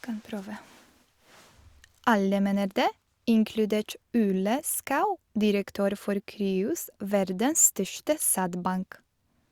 "Alle mener det, inkludert Ole Schou, direktør for Cryos, verdens største sædbank".